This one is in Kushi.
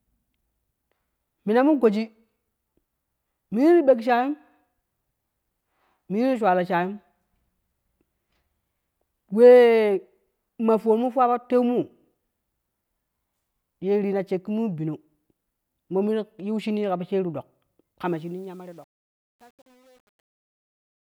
mina, mu goji mini ti bwek shayum mem ti shailo shayum, we ma fowon fuwa po tew mu, te rena shakkimu bino, mim yewe shime ka fo shere ɗok. Kama shimi ya mere ɗok ta shuk mu we mini ta ya ni, we